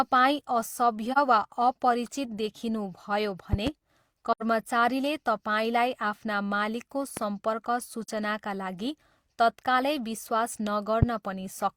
तपाईँ असभ्य वा अपरिचित देखिनुभयो भने कर्मचारीले तपाईँलाई आफ्ना मालिकको सम्पर्क सूचनाका लागि तत्कालै विश्वास नगर्न पनि